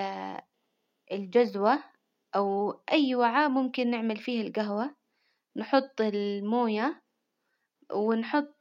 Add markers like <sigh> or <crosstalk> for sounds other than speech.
<hesitation> الجزوة أو أي وعاء ممكن نعمل فيه الجهوة، نحط الموية ونحط